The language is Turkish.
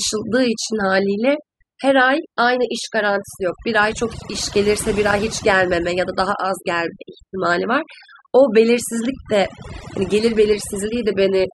çalışıldığı için haliyle her ay aynı iş garantisi yok. Bir ay çok iş gelirse bir ay hiç gelmeme ya da daha az gelme ihtimali var. O belirsizlik de hani gelir belirsizliği de beni